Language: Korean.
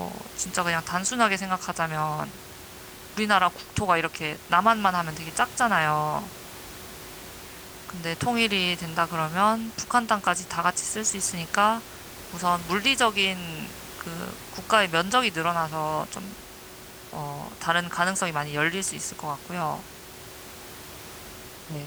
진짜 그냥 단순하게 생각하자면 우리나라 국토가 이렇게 남한만 하면 되게 작잖아요. 근데 통일이 된다 그러면 북한 땅까지 다 같이 쓸 수 있으니까 우선 물리적인 그 국가의 면적이 늘어나서 좀, 어, 다른 가능성이 많이 열릴 수 있을 것 같고요. 네.